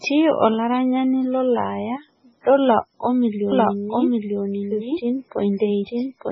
Etii olaranyani lolaya dola omilionini 15.8